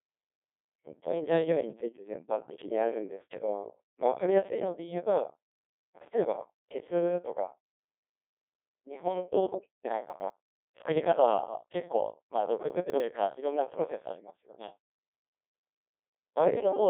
本当に材料について全般的にあるんですけど、まあ、わかりやすいので言えば、例えば鉄とか日本刀とかってなんか作り方結構まあ独特というかいろんなプロセスありますよね。ああいうのも